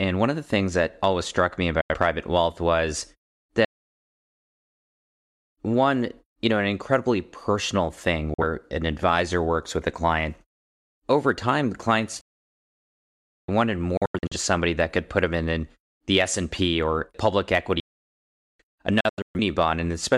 And one of the things that always struck me about private wealth was that one, you know, an incredibly personal thing where an advisor works with a client. Over time, the clients wanted more than just somebody that could put them in the S&P or public equity another muni bond and especially